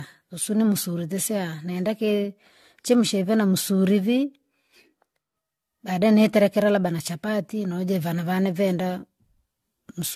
usunu musuri teseya nenda kii- chemsha ivi na msuri vii? Baadae niterekera labda nachapati nujiva vana vane venda, msuri